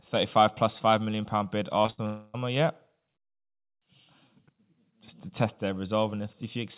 35 plus 5 million pound bid Arsenal summer. Yeah, just to test their resolve. And if, if you